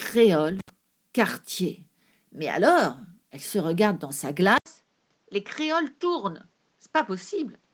créoles, Cartier, mais alors, elle se regarde dans sa glace, les créoles tournent. C'est pas possible.